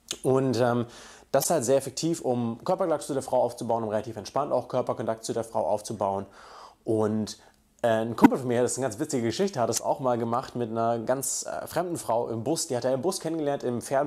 Und ähm, das ist halt sehr effektiv, um Körperkontakt zu der Frau aufzubauen, um relativ entspannt auch Körperkontakt zu der Frau aufzubauen. Und ein Kumpel von mir, das ist eine ganz witzige Geschichte, hat das auch mal gemacht mit einer ganz äh, fremden Frau im Bus. Die hat er im Bus kennengelernt, im